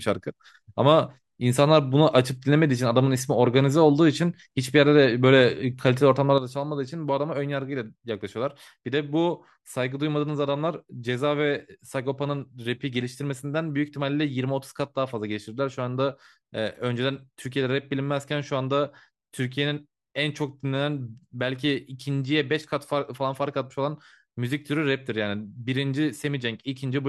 şarkı. Ama insanlar bunu açıp dinlemediği için adamın ismi organize olduğu için hiçbir yerde de böyle kaliteli ortamlarda da çalmadığı için bu adama ön yargıyla yaklaşıyorlar. Bir de bu saygı duymadığınız adamlar Ceza ve Sagopa'nın rap'i geliştirmesinden büyük ihtimalle 20-30 kat daha fazla geliştirdiler. Şu anda e, önceden Türkiye'de rap bilinmezken şu anda Türkiye'nin en çok dinlenen belki ikinciye 5 kat far- falan fark atmış olan müzik türü raptir yani. Birinci Semicenk, ikinci